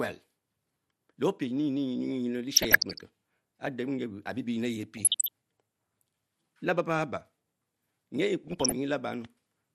kuel, Leshera ekemekem ade wimper, reopie nyingi abi bee myin eyeh apiale Laba baba mpomu nyinu laba mumu